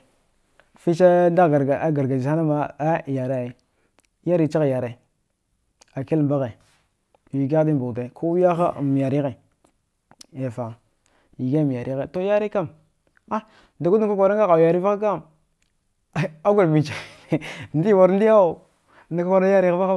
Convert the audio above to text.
fiche dagh gargajiya sanama ai yarichagh yare akilmbagha yigaghdi mbuwude kuwiyaha mbayarighe efa yighaimb yarighe to yarikam ah duwudana kwakwara ngagh au yarivakakam agur ndiɗ maru ndiɗau nakwakwara yareghva haba